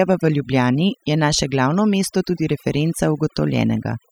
v Ljubljani, je naše glavno mesto tudi referenca ugotovljenega.